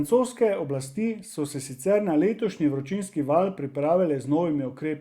Francoske oblasti so se sicer na letošnji vročinski val pripravile z novimi ukrepi.